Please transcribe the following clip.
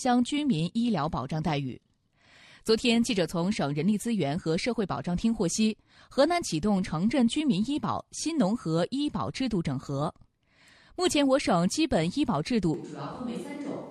乡居民医疗保障待遇。昨天，记者从省人力资源和社会保障厅获悉，河南启动城镇居民医保、新农合医保制度整合。目前，我省基本医保制度主要分为三种，